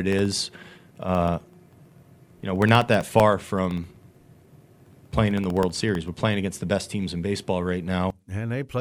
it is. Uh, you know, we're not that far from playing in the World Series. We're playing against the best teams in baseball right now. And they played